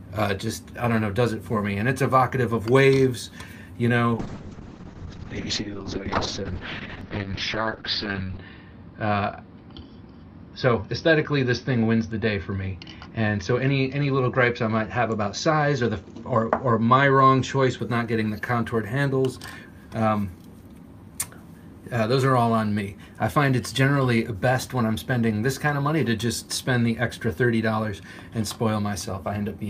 uh, just I don't know does it for me and it's evocative of waves you know Navy SEALs I guess and and sharks and uh, so aesthetically this thing wins the day for me and so any any little gripes I might have about size or the or, or my wrong choice with not getting the contoured handles um, uh, those are all on me. I find it's generally best when I'm spending this kind of money to just spend the extra $30 and spoil myself. I end up